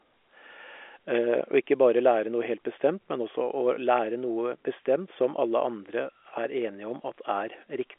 Og ikke bare lære noe helt bestemt, men også å lære noe bestemt som også alle andre er enig om at er riktig